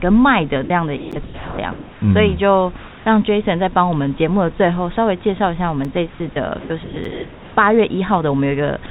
跟卖的这样的一个桥梁，所以就让 Jason 在帮我们节目的最后稍微介绍一下我们这次的，就是八月一号的，我们有一个。